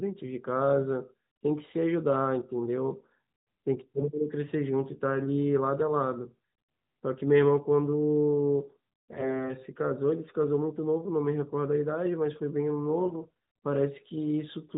dentro de casa, tem que se ajudar, entendeu? Tem que todo mundo crescer junto e estar ali lado a lado. Só que meu irmão, quando é, se casou, ele se casou muito novo, não me recordo a idade, mas foi bem novo. Parece que isso